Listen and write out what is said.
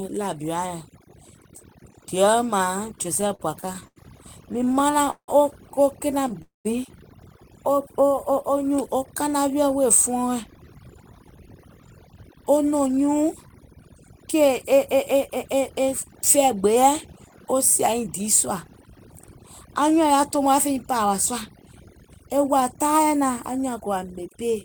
wɛɛ̀ŋ àbira, dèwɛ mààŋ Joseph Boakai, mìŋ manaŋ o kenàŋ bi, o o o wo kana wiɔ̀ wèè fuɔŋ wɛɛ̀ŋ, o nɔ̀ŋ nyùùŋ e e e e kèì fɛi gbèeɛ̀ wo sìàiŋ di sùà. Anyùùŋ nyaŋ yaȧ toomo aŋ fè nyiŋ pȧȧwà sùà, e wàà taai yɛɛ̀ naàŋ anyùùŋ nyaŋ nyùùŋ kòò àŋ ɓèmè pay,